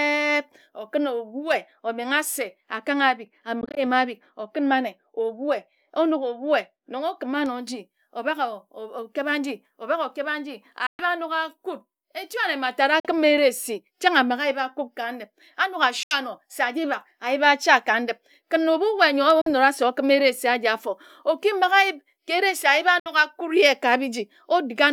okin obue omenga se akank abik ambigi eyim abik okin mane obue onok obue nong okim anor nji obak okeba nji obak okeba nji anok akud etu anne mbatad akima ersi chang amaga ayip akod ka ndip anok asua anor se okim ersi anyi afor okimaga ayip ke ersi ayip anok akuri uye ka biji odi anor